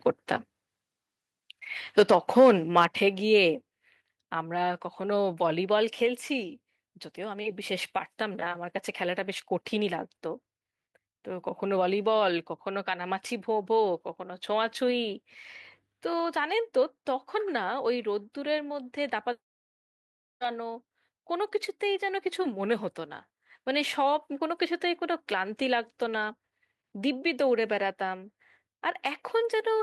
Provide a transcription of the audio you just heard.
করতাম তো তখন মাঠে গিয়ে আমরা কখনো ভলিবল খেলছি যদিও আমি বিশেষ পারতাম না আমার কাছে খেলাটা বেশ কঠিনই লাগতো তো কখনো ভলিবল কখনো কানামাছি ভো ভো কখনো ছোঁয়াছুঁই তো জানেন তো তখন না ওই রোদ্দুরের মধ্যে দাপানো কোনো কিছুতেই যেন কিছু মনে হতো না মানে সব কোনো কিছুতেই কোনো ক্লান্তি লাগতো না দিব্যি দৌড়ে বেড়াতাম আর এখন যেন